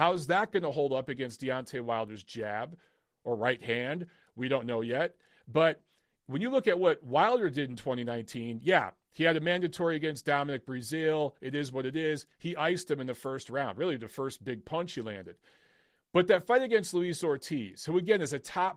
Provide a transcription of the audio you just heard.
How's that going to hold up against Deontay Wilder's jab or right hand? We don't know yet. But when you look at what Wilder did in 2019, yeah, he had a mandatory against Dominic Breazeale. It is what it is. He iced him in the first round, really the first big punch he landed. But that fight against Luis Ortiz, who again is a top